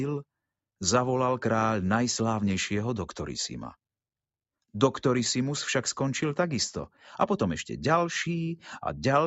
zavolal kráľ najslávnejšieho doktorisima. Doktorisimus však skončil takisto. A potom ešte ďalší a